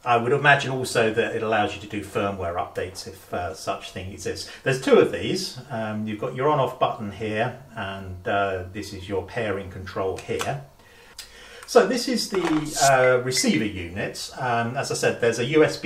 I would imagine also that it allows you to do firmware updates if uh, such thing exists. There's two of these. Um, you've got your on-off button here, and uh, this is your pairing control here. So this is the uh, receiver unit. Um, as I said, there's a USB-C